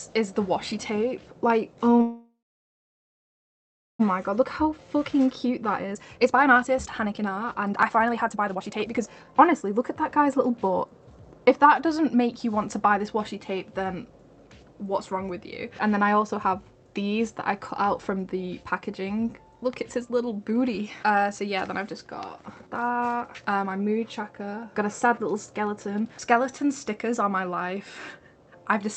is the washi tape. Like, oh my god, look how fucking cute that is. It's by an artist, Hanakin Art, and I finally had to buy the washi tape because honestly, look at that guy's little butt. If that doesn't make you want to buy this washi tape, then what's wrong with you? And then I also have these that I cut out from the packaging Look, it's his little booty. Uh, so yeah, then I've just got that, uh, my mood tracker got a sad little skeleton. Skeleton stickers are my life. I've